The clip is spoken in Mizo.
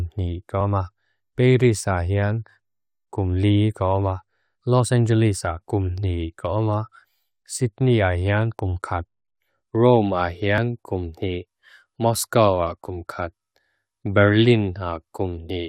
kumni kaoma. Parisa hyen kumni kaoma. Los Angelesa kumni kaoma. Sydneya hyen kumkat. Romea hyen kumni. Moscowa kumkat. Berlina kumni